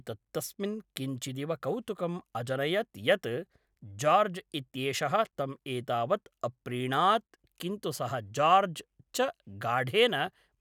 एतत् तस्मिन् किञ्चिदिव कौतुकम् अजनयत् यत् जार्ज् इत्येषः तम् एतावत् अप्रीणात्, किन्तु सः जार्ज् च गाढेन